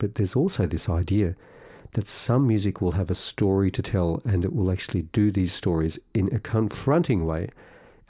but there's also this idea that some music will have a story to tell and it will actually do these stories in a confronting way